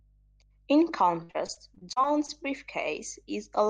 In contrast, 'John's briefcase' is